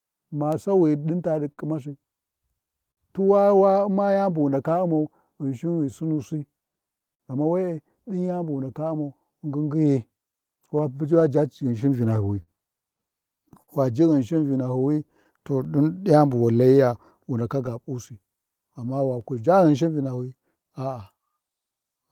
ma saui ɗin ta ɗi ƙimasi tuwa wa-wa U’mma, Ghinsin ghi sunusi ghana we-e, ɗin yani bu wu ndaka Ummau ngingiyi wa ʒha Ghinshin Vinahyiwi, waʒhi Ghinshin rinahywi to ɗin yani bu wu layiya, wu ndaka ga p’usi, amma wa kuʒha Ghinshin Vinahyiwi a,a